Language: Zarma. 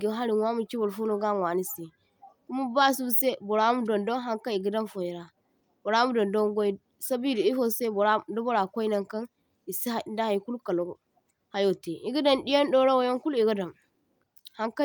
gin hari nwa maŋchi barfono ga nwa nise, kuma ba suba se bara ma dundun hankaŋ iga dan foi ra, bara ma don don gwai sabida ifo se bora da bora kwai naŋ kan isi hai da hai kulu kal hayo te, igadaŋ diyan daurawa kulu iga daŋ, haŋkaŋ